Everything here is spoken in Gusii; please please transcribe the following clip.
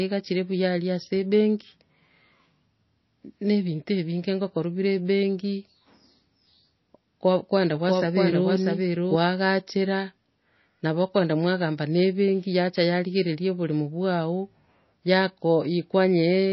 egachire buya aria ase ebenki, na ebinto ebinge ngokorwa bire ebenki, kwagenda kwasaba eroni, kwa agachera, nabo okogenda mwagamba na ebenki yacha yarigereria oboremo bwago, yako- ikwa nye ea